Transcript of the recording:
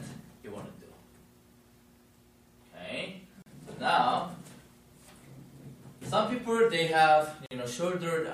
you want to do. Okay? So now, some people, they have, you know, shoulder